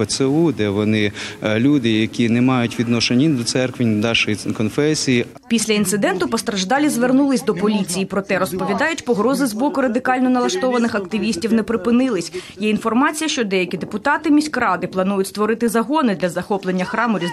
ПЦУ, де вони люди, які не мають відношення ні до церкви, ні до нашої конфесії. Після інциденту постраждалі звернулись до поліції, проте розповідають, погрози з боку радикально налаштованих активістів не припинились. Є інформація, що деякі депутати міськради планують створити загони для захоплення храму